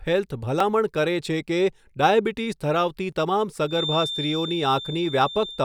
health ભલામણ કરે છે કે ડાયાબિટીસ ધરાવતી તમામ સગર્ભા સ્ત્રીઓની આંખની વ્યાપક